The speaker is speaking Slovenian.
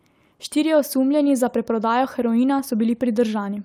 Štirje osumljeni za preprodajo heroina so bili pridržani.